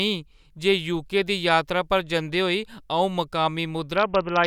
नेईं जे यूके दी यात्रा पर जंदे होई अऊं मकामी मुद्रा बदलाई